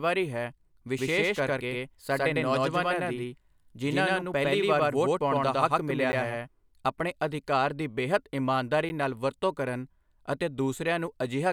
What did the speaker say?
ਹੈ ਵਿਸ਼ੇ਼ਸ਼ ਕਰਕੇ ਸਾਡੇ ਨੌਜਵਾਨਾਂ ਦੀ ਜਿਹਨਾਂ ਨੂੰ ਪਹਿਲੀ ਵਾਰ ਵੋਟ ਪਾਉਣ ਦਾ ਹੱਕ ਮਿਲਿਆ ਹੈ ਆਪਣੇ ਅਧਿਕਾਰ ਦੀ ਬੇਹੱਦ ਇਮਾਨਦਾਰੀ ਨਾਲ ਵਰਤੋਂ ਕਰਨ ਅਤੇ ਦੂਸਰਿਆਂ ਨੂੰ ਅਜਿਹਾ